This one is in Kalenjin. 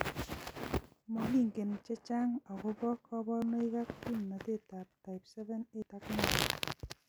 Mokingen chechang' akobo kaborunoik ak kimnatetab types 7, 8 ak 9